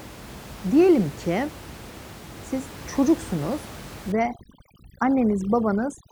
Diyelim ki siz çocuksunuz ve anneniz babanız